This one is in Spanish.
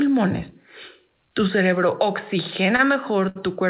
pulmones. Tu cerebro oxigena mejor, tu